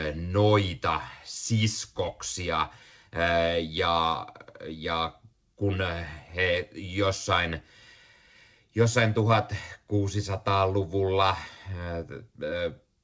noita siskoksia ää, ja, ja kun äh, he jossain, jossain 1600-luvulla äh, äh,